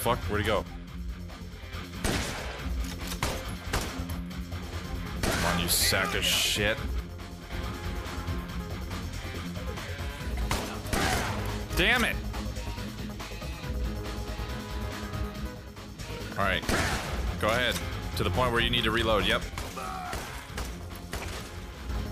fuck? Where'd he go? Come on, you sack of shit! Damn it! Alright. Go ahead. To the point where you need to reload, yep. Fuck